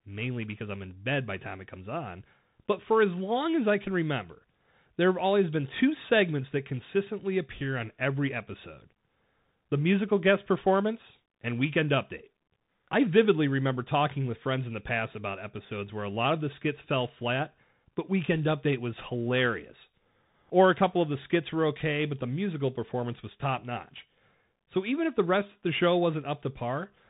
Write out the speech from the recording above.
mainly because I'm in bed by the time it comes on but for as long as I can remember, there have always been two segments that consistently appear on every episode the musical guest performance and weekend update. I vividly remember talking with friends in the past about episodes where a lot of the skits fell flat, but Weekend Update was hilarious. Or a couple of the skits were okay, but the musical performance was top notch. So even if the rest of the show wasn't up to par,